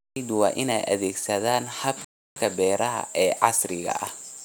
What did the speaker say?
Beeraleydu waa inay adeegsadaan hababka beeraha ee casriga ah.